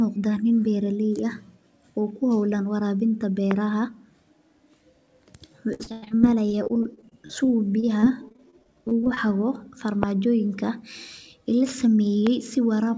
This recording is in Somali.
kamuqda nin beeralee ah oo kuholan warawinta beeraha, wuxu isticmalaya uul suu biyaha ukuxago farmanjoyinka lasameye si warabka